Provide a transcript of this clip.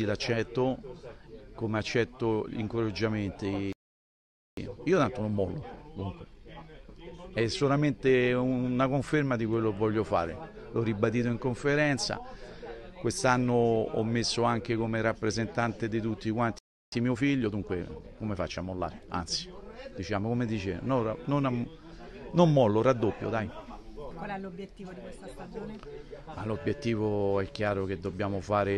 le accetto come accetto gli incoraggiamenti. Io tanto non mollo, comunque. È solamente una conferma di quello che voglio fare. L'ho ribadito in conferenza. Quest'anno ho messo anche come rappresentante di tutti quanti mio figlio, dunque come faccio a mollare? Anzi, diciamo come dice, non, non, non mollo, raddoppio, dai. Qual è l'obiettivo di questa stagione? Ah, l'obiettivo è chiaro che dobbiamo, fare,